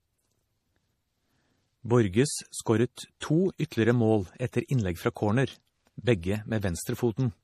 Borges scoret to ytterligere mål etter innlegg fra corner, begge med venstrefoten.